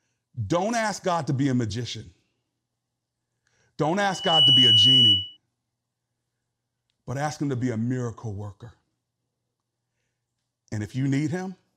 Don't ask God to be a magician. Don't ask God to be a genie but ask him to be a miracle worker. And if you need him,